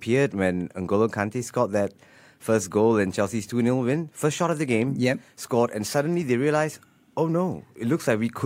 appeared when N'Golo Kante scored that first goal in Chelsea's 2 0 win, first shot of the game, yep. scored, and suddenly they realised, oh no, it looks like we could